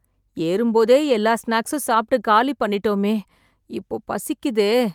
ஏறும்போதே எல்லா ஸ்நாக்ஸும் சாப்ட்டு, காலி பண்ணிட்டோமே... இப்போ பசிக்குதே..